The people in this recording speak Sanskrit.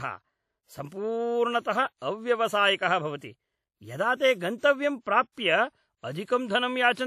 सम्पूर्णतः अव्यावसायिकः भवति, यदा ते गन्तव्यं प्राप्य अधिकं धनं याचन्ते।